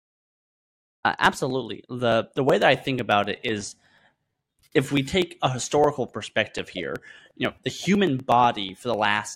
Uh, absolutely. The the way that I think about it is if we take a historical perspective here, you know, the human body for the last